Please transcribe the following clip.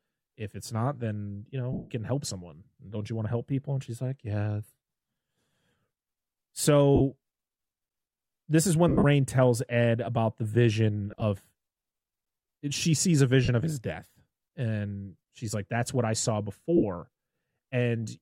If it's not, then you know, can help someone. Don't you want to help people? And she's like, yeah. So this is when Lorraine tells Ed about the vision of she sees a vision of his death and she's like that's what i saw before and